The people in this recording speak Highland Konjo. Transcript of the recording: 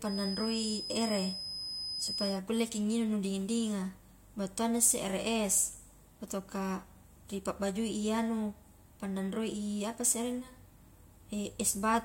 pananroi ere, supaya kulleki nginung nu dinging-dinginga, battuanna isse air es, ataukah ripabbajui i anu pannanroi i apasse arenna es